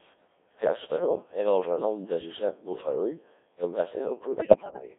Gasparó era el renom de Josep Bofarull, que en va ser el propietari.